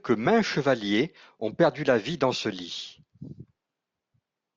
que maints chevaliers ont perdu la vie dans ce lit.